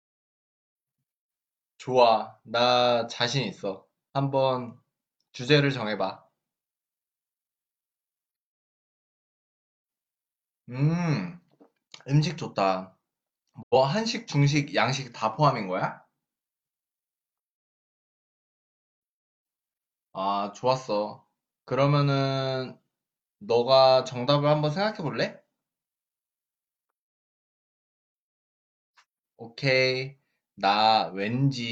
좋아. 나 자신 있어. 한번 주제를 정해봐. 음, 음식 좋다. 뭐, 한식, 중식, 양식 다 포함인 거야? 아, 좋았어. 그러면은, 너가 정답을 한번 생각해 볼래? 오케이. 나 왠지